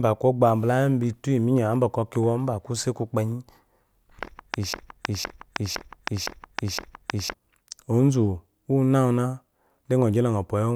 ba kogba mbde emme bitu yimunyewa bwɔkwɔ kiwo mu kuse kukpenyi ishizu ozuwunana de ngo gyite ngo pawawu